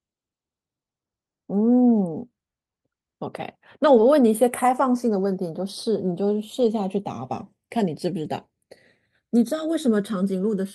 嗯，OK。那我问你一些开放性的问题，你就试，你就试下去答吧，看你知不知道。你知道为什么长颈鹿的